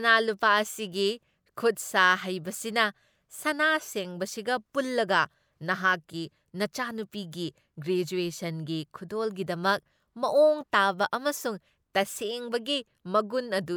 ꯂꯨꯄꯥ ꯑꯁꯤꯒꯤ ꯈꯨꯠ ꯁꯥ ꯍꯩꯕꯁꯤꯅ, ꯁꯅꯥ ꯁꯦꯡꯕꯁꯤꯒ ꯄꯨꯜꯂꯒ, ꯅꯍꯥꯛꯀꯤ ꯅꯆꯥꯅꯨꯄꯤꯒꯤ ꯒ꯭ꯔꯦꯖ꯭ꯋꯦꯁꯟꯒꯤ ꯈꯨꯗꯣꯜꯒꯤꯗꯃꯛ ꯃꯑꯣꯡ ꯇꯥꯕ ꯑꯃꯁꯨꯡ ꯇꯁꯦꯡꯕꯒꯤ ꯃꯒꯨꯟ ꯑꯗꯨ